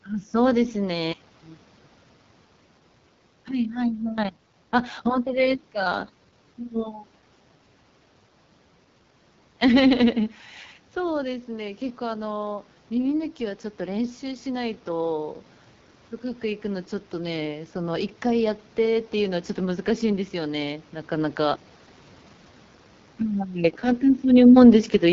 あ、そうですね。はい、はい、はい。あ、本当ですか。もう そうですね。結構あの、耳抜きはちょっと練習しないと、深く行くのちょっとね、その一回やってっていうのはちょっと難しいんですよね。なかなか。はい簡単そうに思うんですけど、い